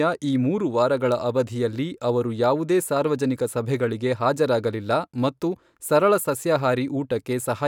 ಈ ಮೂರು ವಾರಗಳ ಅವಧಿಯಲ್ಲಿ, ಅವರು ಯಾವುದೇ ಸಾರ್ವಜನಿಕ ಸಭೆಗಳಿಗೆ ಹಾಜರಾಗಲಿಲ್ಲ ಮತ್ತು ಸರಳ ಸಸ್ಯಾಹಾರಿ ಊಟಕ್ಕೆ